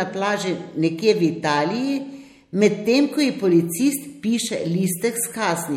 na plaži nekje v Italiji, medtem ko ji policist piše listek s kaznijo.